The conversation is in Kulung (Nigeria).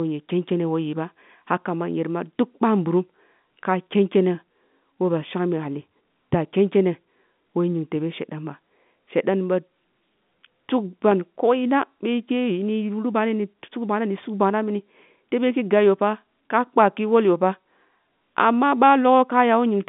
nye ken kene woh yi ba haka ma nyer ma duk bahnburum ka ken kene woh ba shangme hali da ken kene woh nying tebe shadan ba shedan ni ba tuk ban ko’ina bih ikeh ni yi yugli bani ni sug bana ni sug bana mini tebe ki gab yo fe ka kpa ke wol yoh fa ama ъah logho ka ya woh nying